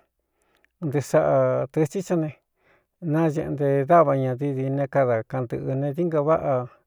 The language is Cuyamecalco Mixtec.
ntɨɨ saꞌa tɨ̄tsí sán ne nañeꞌɨ nte dáva ñadií dine káda kaꞌan ntɨ̄ꞌɨ ne dií nga váꞌa